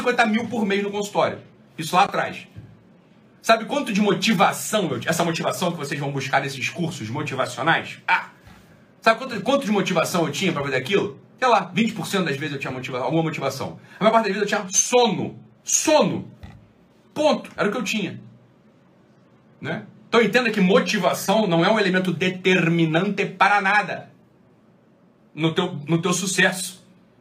150 mil por mês no consultório. Isso lá atrás. Sabe quanto de motivação, essa motivação que vocês vão buscar nesses cursos motivacionais? Ah! Sabe quanto, quanto de motivação eu tinha para fazer aquilo? Sei lá, 20% das vezes eu tinha motiva, alguma motivação. A maior parte das vezes eu tinha sono. Sono. Ponto. Era o que eu tinha. Né? Então entenda que motivação não é um elemento determinante para nada no teu, no teu sucesso.